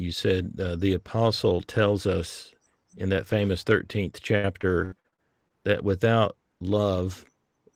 You said uh, the apostle tells us in that famous 13th chapter that without love,